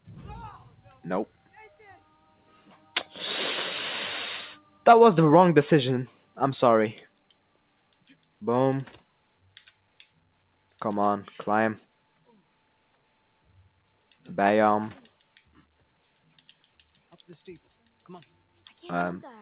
Nope. That was the wrong decision. I'm sorry. Boom. Come on, climb. Bam. Up the steep. Come on. I can't um, Just